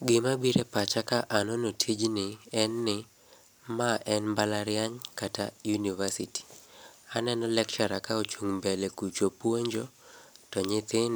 Gima bire pacha ka anono tijni en ni ma en mbalariany kata university. Aneno lecturer ka ochung' mbele kucho puonjo to nyithindo